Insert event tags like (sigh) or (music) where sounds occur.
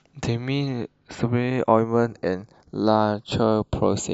Dermale (unintelligible) Ointment and La (unintelligible) Porsay